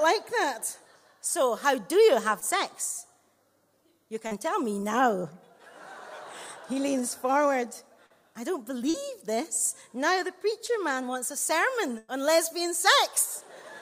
like that. So, how do you have sex? You can tell me now. he leans forward. I don't believe this. Now the preacher man wants a sermon on lesbian sex.